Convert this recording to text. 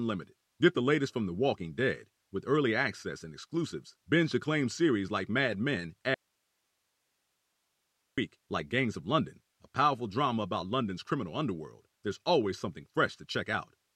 Unlimited. Get the latest from The Walking Dead with early access and exclusives. Binge acclaimed series like Mad Men week like Gangs of London, a powerful drama about London's criminal underworld. There's always something fresh to check out.